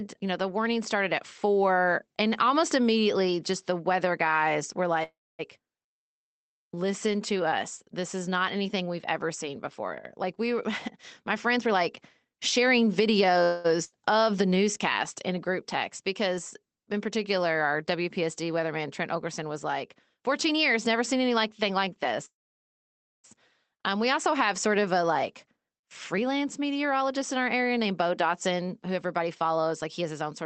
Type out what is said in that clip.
you know, the warning started at four, and almost immediately, just the weather guys were like, listen to us. This is not anything we've ever seen before. Like, we, were, my friends were like sharing videos of the newscast in a group text because, in particular, our WPSD weatherman, Trent Okerson, was like, 14 years, never seen anything like this. Um, we also have sort of a like, freelance meteorologist in our area named Beau Dodson, who everybody follows. Like he has his own sort